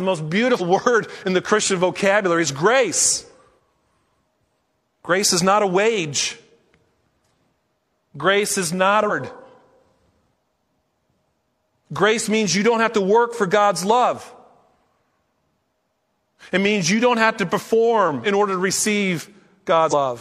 most beautiful word in the Christian vocabulary, is grace. Grace is not a wage, grace is not a Grace means you don't have to work for God's love. It means you don't have to perform in order to receive God's love.